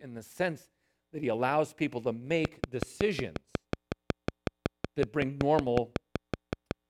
in the sense that he allows people to make decisions that bring normal